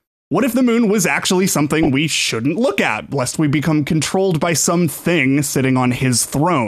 What if the moon was actually something we shouldn't look at, lest we become controlled by some thing sitting on his throne?